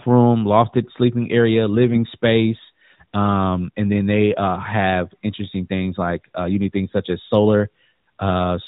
bathroom, lofted sleeping area, living space. Um, and then they uh, have interesting things like uh, you need things such as solar uh,